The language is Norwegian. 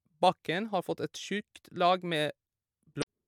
Bakken har fått et tjukt lag med